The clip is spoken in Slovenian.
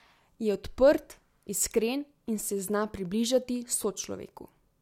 Je odprt, iskren in se zna približati sočloveku.